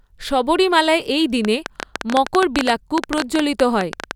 শবরীমালায়, এই দিনে, মকরবিলাক্কু প্রজ্জ্বলিত হয়।